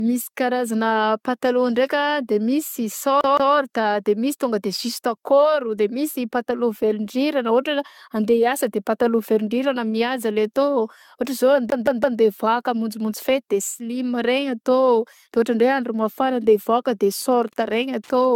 Misy karazagna pataloa ndraika de misy sôrta de misy tonga de zistankôro de misy patalo velondriragna ôhatra hoe andeha iasa de patalo velondriragna mihaja le atao ôtra zao ndeha voaka ndeha amonjimonjy fety de slim regny atao de ôhatra ndray andro mafana andeha vaoka de sôrta regny atao arakaraka